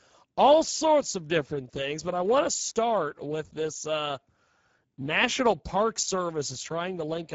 all sorts of different things. But I want to start with this uh, National Park Service is trying to link